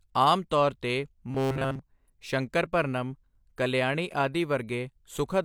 ਆਮ ਤੌਰ 'ਤੇ ਮੋਹਨਮ, ਸ਼ੰਕਰਭਰਨਮ, ਕਲਿਆਣੀ ਆਦਿ ਵਰਗੇ ਸੁਖਦ